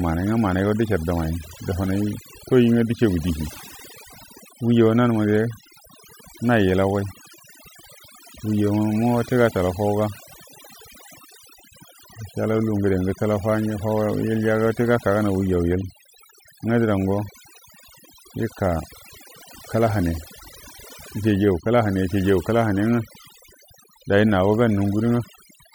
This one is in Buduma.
manai nga wanaigo dishar dəmai dəfənai toyi nga dishagu dishi wujau nanə munire nayi ilagoi wujawama wute gatalau fauga gəshalau lugu ngəde ngə gtalau fou fau yilyaga wute gakagənau wajau yill ngə dərango ika kəlahane ishajagu kəlahane isahjagu kəla hane nga dai nago ganə nungu də nga.